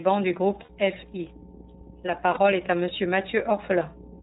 bancs du groupe FI.) La parole est à Monsieur Matthieu Orphelin.